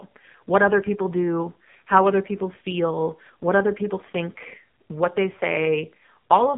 what other people do, how other people feel, what other people think, what they say, all of